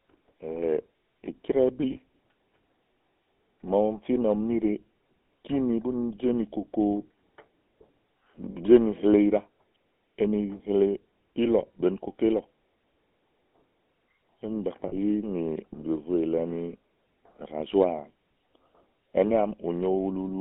ìcrɛ́ɛ́blí màa ɔmi fínɛ ɔmi níɖɛ, kíni búni zénikoko ni hle iɖa, enihlé ilɔ̀ be ni koko ílɔ̀ kíni bàa kpalí nì ìyòvo ìlɛ ni ràzúàr ɛnɛ àámi ù nyo ululuulu.